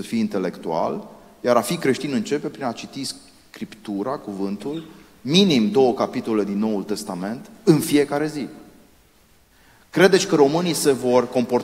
fii intelectual, iar a fi creștin începe prin a citi Scriptura, cuvântul, minim două capitole din Noul Testament în fiecare zi. Credeți că românii se vor comporta